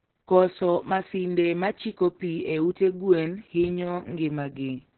Koso masinde machiko pii e ute gwen hinyo ngima gi